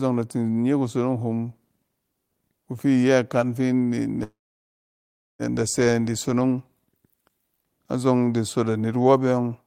zɔng in da tsin nye kusonong hom kufi iyɛ kan fin n-da sɛ di sonong azɔng in da tsin nye kusonong hom kufi iyɛ kan fin n-da sɛ di sonong azɔg in di sofa net iwɔpe ɔng